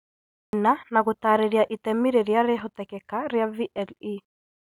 thĩna na gũtaarĩria itemi rĩrĩa rĩhotekeka rĩa VLE